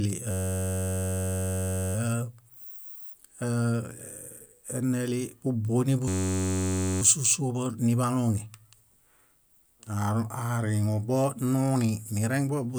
áa- áa- eneli búbuoni búsusuḃo niḃaluuŋi, aariŋubonuni nirẽbobuśe?